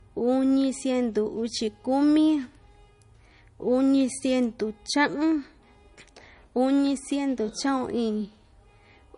uñi siendu uchi kumi, uñi siendu cha'un, uñi siendu cha'un iin,